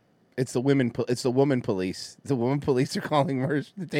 It's the women. Po- it's the woman police. The woman police are calling Mersh to take